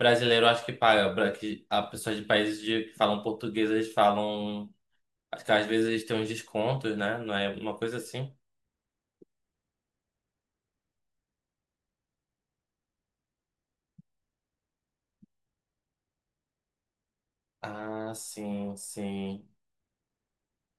brasileiro acho que paga. bra- que A pessoas de países de, que falam português, eles falam. Acho que às vezes eles têm uns descontos, né? Não é uma coisa assim. Ah, sim, sim.